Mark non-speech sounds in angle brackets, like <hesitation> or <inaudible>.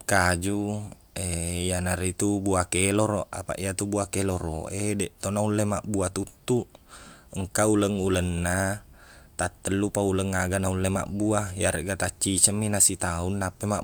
kaju <hesitation> iyana ritu bua keloroq apaq eyatu bua keloroq e deq to naulle maqbua tuttuq engka uleng-uleng na tattellupa uleng aga naulle maqbua iyareqga taqcicengmi nasitaung nappa